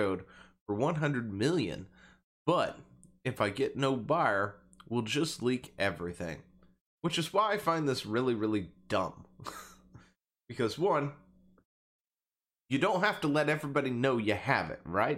code for 100 million, but if I get no buyer, we'll just leak everything. Which is why I find this really, really dumb. because one you don't have to let everybody know you have it right